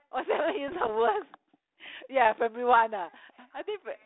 is the worst ya primary one ah I think pr~